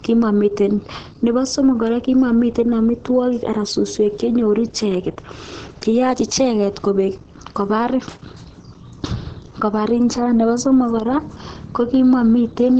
kimamiten. Nebo somok kora, kimamiten amitwogik anan suswek chenyoru icheket. Kiyach icheket kobek, kobar kobar njaa. Nebo somok kora, ko kimamiten